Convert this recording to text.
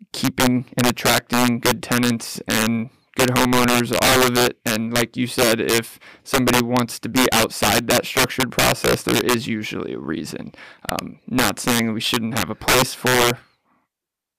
keeping and attracting good tenants and good homeowners, all of it. And like you said, if somebody wants to be outside that structured process, there is usually a reason. Um, not saying we shouldn't have a place for